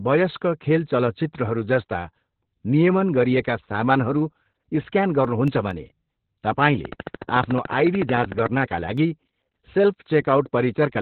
वयस्क खेल चलचित्रहरू जस्ता नियमन गरिएका सामानहरू स्क्यान गर्नुहुन्छ भने तपाईँले आफ्नो आइडी जाँच गर्नाका लागि सेल्फ चेकआउट परिचरका